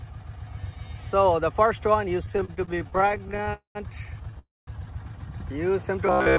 So the first one, you seem to be pregnant. You seem to have a baby. Ah